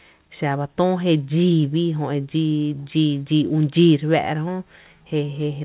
xaba töó je dxii bii jö i dxii, ü’ dxíí re fⱥⱥ’ra jö jé je